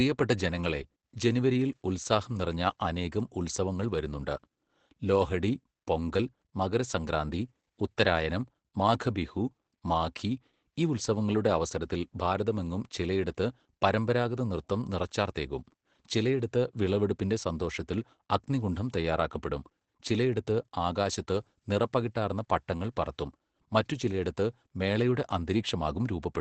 പ്രിയപ്പെട്ട ജനങ്ങളേ, ജനുവരിയിൽ ഉത്സാഹം നിറഞ്ഞ അനേകം ഉത്സവങ്ങൾ വരുന്നുണ്ട്, ലോഹഡി, പൊങ്കൽ , മകരസംക്രാന്തി, ഉത്തരായനം, മാഘബിഹു, മാഘീ, ഈ ഉത്സവങ്ങളുടെ അവസരത്തിൽ ഭാരതമെങ്ങും ചിലയിടത്ത് പരമ്പരാഗത നൃത്തം നിറച്ചാർത്തേകും, ചിലയിടത്ത് വിളവെടുപ്പിന്റെ സന്തോഷത്തിൽ അഗ്നികുണ്ഡം തയ്യാറാക്കപ്പെടും, ചിലേടത്ത് ആകാശത്ത് നിറപ്പകിട്ടാർന്ന പട്ടങ്ങൾ പറത്തും, മറ്റു ചിലേടത്ത് മേളയുടെ അന്തരീക്ഷമാകും രൂപപ്പെടുക.